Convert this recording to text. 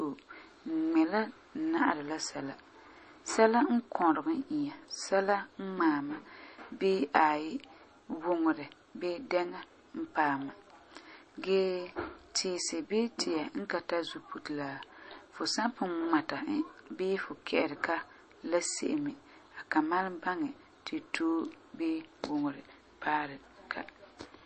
oo, n ŋmɛ la n na'arɛ la sɛla, sɛla kɔregɛ n inya, sɛla n ŋmaɛ ma bii aai, wuŋerɛ bii dɛŋa n paagɛ n inya. Gee, tiisi bii tia n ka tari zuputo la fu san pugum ŋma ka bii kɛ ka la se'em me a kan malum baŋɛ ti too bii wuŋerɛ paari ka.